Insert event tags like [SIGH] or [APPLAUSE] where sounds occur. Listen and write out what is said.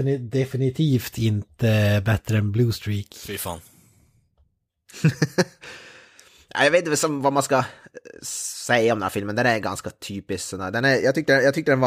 definitivt, definitivt inte bättre än Blue Streak. Fy fan. [LAUGHS] jag vet inte vad man ska eh, säga om den här filmen, den är ganska typisk. Den är, jag, tyckte, jag tyckte den